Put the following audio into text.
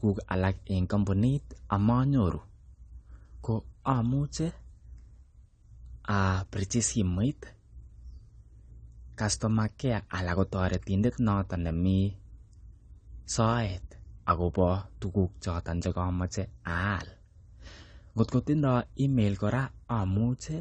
tuguk alak en kompunit ama nyoru, ko amuche abirchi simoit customer care ala kotoretindet noton nemi soet agobo tuguk choto che komoche aal. Ngotko tindo email kora amuche